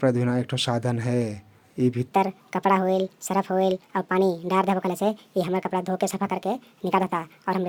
धुइना एक ठो साधन हे । यी भित्तर कपडा होइल, सरफ होइल आउ पानी डारदेहबो कहलेसे यी हम्मर कपडा धोके सफा करके निकार देहता आउर हम्र